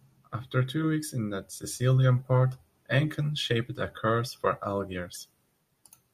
After two weeks in that Sicilian port, "Ancon" shaped a course for Algiers.